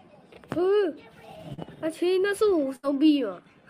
嗯，啊，其实那是无手臂嘛。